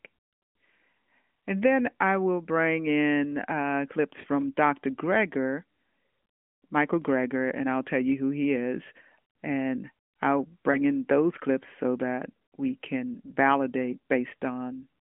And then I will bring in uh, clips from Dr. Greger, Michael Greger, and I'll tell you who he is. And I'll bring in those clips so that we can validate based on